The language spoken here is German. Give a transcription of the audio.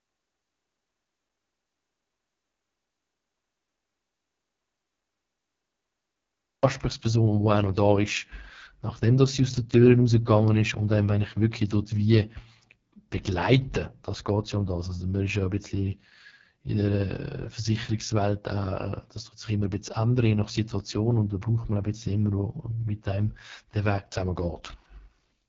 Ansprechperson, die auch noch da ist, nachdem das sie aus den Türen rausgegangen ist und einem eigentlich wirklich dort wie begleiten. Das geht ja um das. Also man ist ja ein bisschen in der äh, Versicherungswelt, äh, das tut sich immer ein bisschen ändern, je nach Situation und da braucht man ein bisschen immer, wo mit einem der Weg zusammen geht.